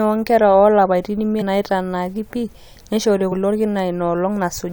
oonkera oolapaitin imiet naaitanaaki pii neishori kule orkina inoolong nasuju